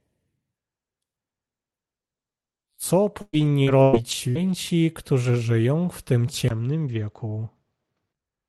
Co powinni robić święci, którzy żyją w tym ciemnym wieku?